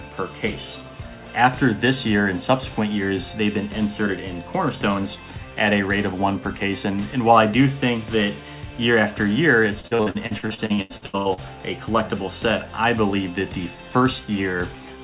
per case after this year and subsequent years, they've been inserted in cornerstones at a rate of one per case. And, and while I do think that year after year, it's still an interesting and still a collectible set, I believe that the first year,